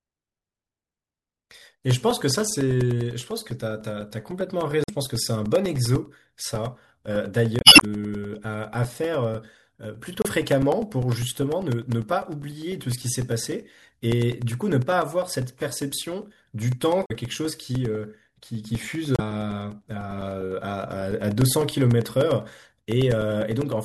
Et je pense que ça, c'est. Je pense que t'as, t'as, t'as complètement raison. Je pense que c'est un bon exo, ça, euh, d'ailleurs, de, à, à faire euh, euh, plutôt fréquemment pour justement ne, ne pas oublier tout ce qui s'est passé et du coup ne pas avoir cette perception du temps quelque chose qui, euh, qui, qui fuse à, à, à, à à 200 km heure. Et, euh, et donc, en